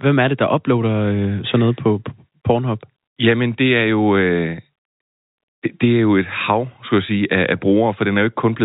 Hvem er det, der uploader øh, sådan noget på, på Pornhub? Jamen, det er jo... Øh, det, det er jo et hav, skulle jeg sige, af, af brugere, for den er jo ikke kun blevet